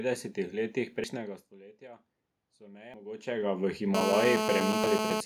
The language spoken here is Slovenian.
devetdesetih letih prejšnjega stoletja so meje mogočega v Himalaji premikali predvsem